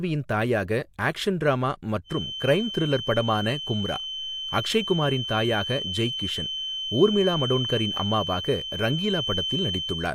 தாயாக action drama மற்றும் crime thriller படமான கும்ரா, அக்ஷய் குமாரின் தாயாக ஜெய் கிஷன், ஊர்மிளா மடோண்ட்கரின் அம்மாவாக ரங்கீலா படத்தில் நடித்துள்ளார்.